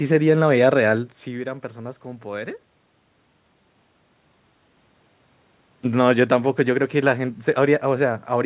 sería en la vida real si hubieran personas con poderes? No, yo tampoco. Yo creo que la gente se- habría, o sea, habrían